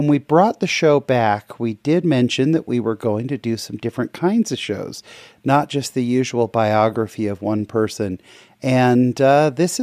we brought the show back, we did mention that we were going to do some different kinds of shows, not just the usual biography of one person. And uh, this